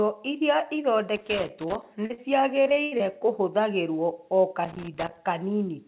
iria ithondeketwo nĩ ciagĩrĩire kũhũthagĩrũo o kahinda kanini